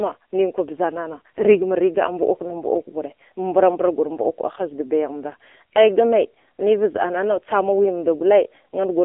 ninkwa bzanana rigmariga ambəukna mbəduk gura ma mbrambragur mbəu kuəa hazga baighamda aya gamai niva zəa nanau chamawimda gole